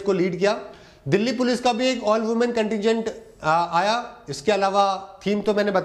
इसको लीड किया दिल्ली पुलिस का भी एक ऑल वुमेन कंटिजेंट आया इसके अलावा थीम तो मैंने